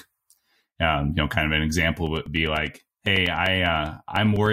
Um, you know, kind of an example would be like, "Hey, I uh, I'm worried